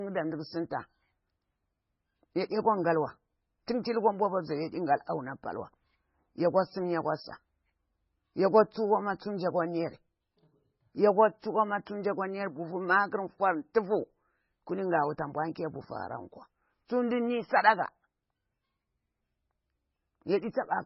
ged nda ku sinta. Yaɗi kwa ngalwa tin ti lukwa nbwa apar yadi ngal auna palwa yakwa sim yakwa sa. Yakwa tsuhuma tsu nji niyar yakwa tsuhma nji kwaniyari buhu makar nfur, ntufu kulin ga wuta nbukiya bufu a hara nkwa. tsu ndani saɗaka. yadi tapa